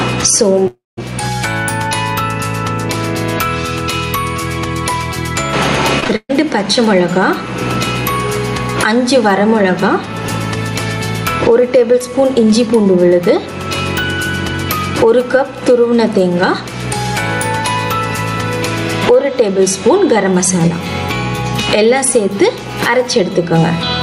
சோம்பு ரெண்டு பச்சை மிளகா அஞ்சு வரமிளகா ஒரு டேபிள் ஸ்பூன் இஞ்சி பூண்டு விழுது ஒரு கப் துருவின தேங்காய் ஒரு டேபிள் ஸ்பூன் கரம் மசாலா எல்லாம் சேர்த்து அரைச்சி எடுத்துக்கோங்க